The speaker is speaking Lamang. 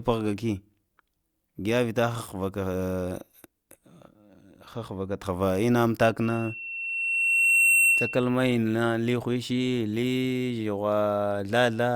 puhagaki, gye vita hahvaka hahvaka ina, mtakna tsakal mayin na li kheshi li zhegwar sla sla